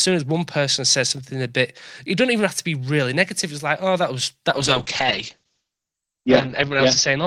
soon as one person says something a bit, you don't even have to be really negative. It's like, oh, that was that was okay. Yeah. And everyone else yeah. is saying, oh,